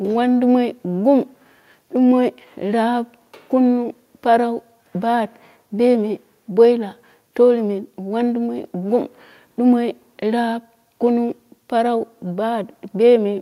wandumoi, gum. Dumoi, rap, kunung, parau, bat, bemei, boila torumen, wandumoi, gum. Dumoi, rap, kunung, parau, bat, bemei,